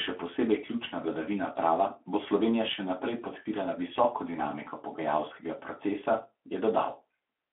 še posebej ključna vladavina prava, bo Slovenija še naprej podpirala visoko dinamiko pogajalskega procesa, je dodal.